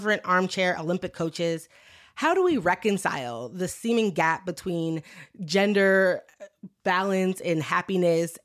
armchair Olympic coaches. How do we reconcile the seeming gap between gender balance and happiness